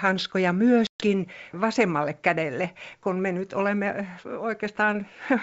hanskoja myöskin vasemmalle kädelle, kun me nyt olemme oikeastaan